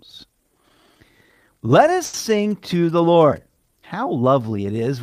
Let us sing to the Lord. How lovely it is